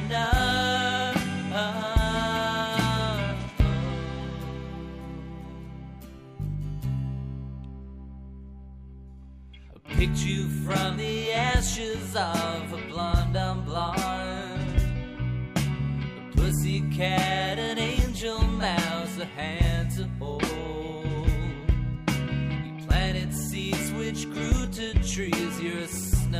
picked you from the ashes of a blonde on blonde. A pussy cat, an angel mouse, a hand to hold. You planted seeds which grew to trees, you're a